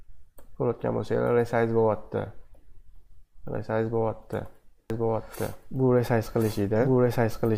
ko'rayotgan bo'lsanglar resize bo'lyapti resize bo'lyapti bu resize qilishida